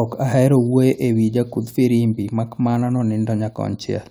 Ok ahero wuoye e wii jakudh firimbi makmana ni nonindo nyakon chiel